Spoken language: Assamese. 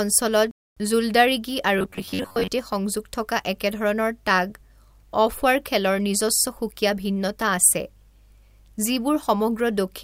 অঞ্চলত জুল্ডাৰিগি আৰু কৃষিৰ সৈতে সংযোগ থকা একেধৰণৰ টাগ অফৱাৰ খেলৰ নিজস্ব সুকীয়া ভিন্নতা আছে যিবোৰ সমগ্ৰ দক্ষিণ